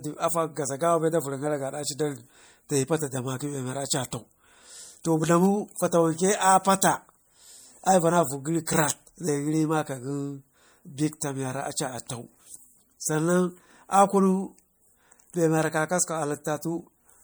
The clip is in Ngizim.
affa gaza gawa bai vərrinkari dayi pata da makə be miwarra aci atau, to budlamu fata wanke a pata ayaivana vək gəri kərat dayin gəri maka gən bekta miwara aci atau sannan akunu be warra kakasku halitatau